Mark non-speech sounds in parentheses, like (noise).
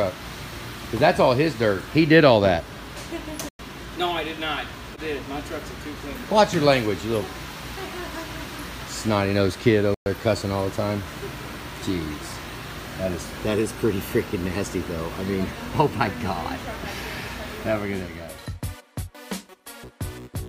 Cause that's all his dirt. He did all that. (laughs) no, I did not did My trucks are too clean. Watch your language, you little snotty-nosed kid over there cussing all the time. Jeez. That is that is pretty freaking nasty though. I mean, (laughs) oh my god. Have a good day, guys.